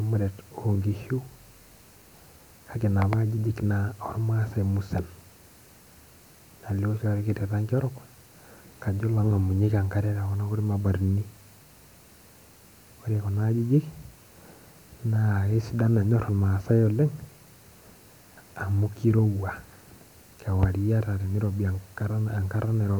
temuret onkishu na napa ajijik ormaaasai kajo longamunyeki enkare tekuna kuti mabatini ore kuna ajijik na kenyor irmaasai amu kirowua kewarie ata irobi enkata nairobi